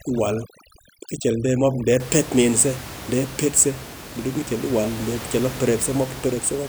di wal, ɗi ka kel mop, dee pet min se, dee pet min se, ɓe di mu kel dɨ wal, mop prep se, mop prep se, mop